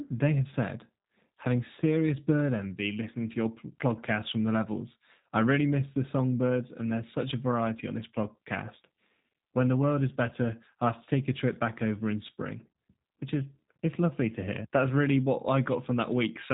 They have said, having serious bird envy listening to your podcast from the levels. I really miss the songbirds, and there's such a variety on this podcast. When the world is better, I'll have to take a trip back over in spring, which is it's lovely to hear. That's really what I got from that week. So